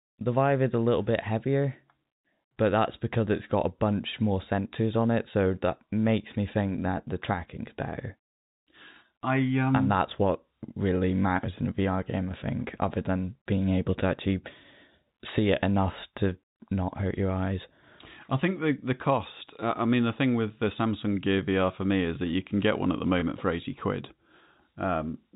the Vive is a little bit heavier, but that's because it's got a bunch more sensors on it, so that makes me think that the tracking's better. I um... and that's what really matters in a VR game, I think, other than being able to actually see it enough to not hurt your eyes. I think the the cost. Uh, I mean, the thing with the Samsung Gear VR for me is that you can get one at the moment for eighty quid, um,